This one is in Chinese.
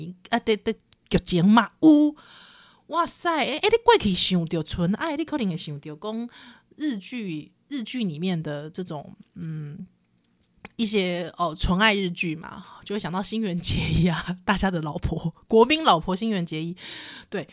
影啊？对对，剧情嘛？有？哇塞！诶、诶，你过去想到纯爱，你可能会想到讲日剧，日剧里面的这种嗯。一些哦，纯爱日剧嘛，就会想到新垣结衣啊，大家的老婆，国民老婆新垣结衣，对。